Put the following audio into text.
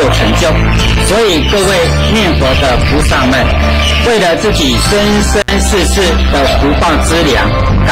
成就。所以各位念佛的菩萨们，为了自己生生世世的福报资粮，